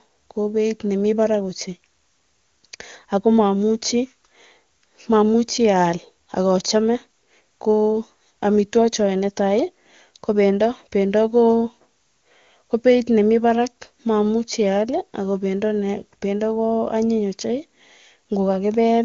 ko peit ne mi parak ochei, ako mamuchi, mamuchi aal, akachame, ko amitwogik choe netai, ko pendo, pendo ko ko peit ne mii parak mamuchi aal ako pendo ni pendo ko anyiny ochei, ng'okakipeel.